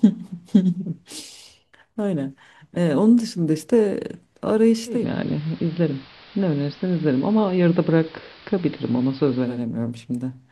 Öyle. E, onun dışında işte arayıştayım yani. İzlerim. Ne önerirsen izlerim ama yarıda bırakabilirim ona söz veremiyorum şimdi.